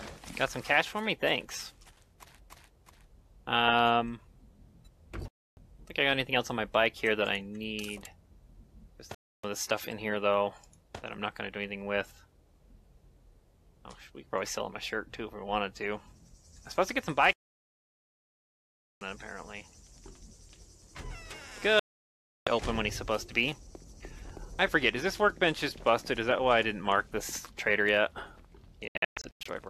Got some cash for me? Thanks. Um, I think I got anything else on my bike here that I need. Just of this stuff in here though, that I'm not going to do anything with. Oh, we could probably sell him a shirt too if we wanted to. I was supposed to get some bikes happening apparently. Good, open when he's supposed to be. I forget, is this workbench just busted? Is that why I didn't mark this trader yet? Yeah, it's a destroyed